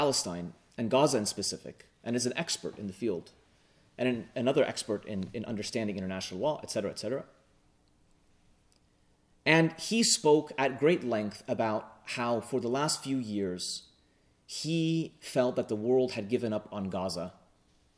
Palestine and Gaza in specific, and is an expert in the field, and an, another expert in, in understanding international law, etc., etc. And he spoke at great length about how for the last few years he felt that the world had given up on Gaza